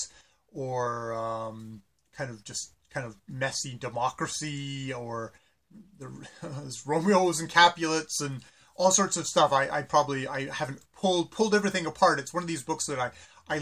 or um, kind of just kind of messy democracy or the Romeos and Capulets and all sorts of stuff. I, I probably I haven't pulled pulled everything apart. It's one of these books that I I